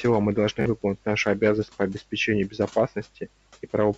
всего мы должны выполнить нашу обязанность по обеспечению безопасности и